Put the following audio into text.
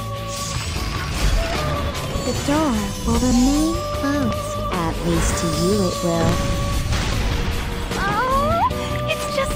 The door will remain closed. At least to you it will.